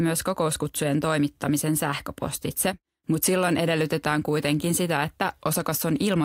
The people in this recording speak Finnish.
myös kokouskutsujen toimittamisen sähköpostitse, mutta silloin edellytetään kuitenkin sitä, että osakas on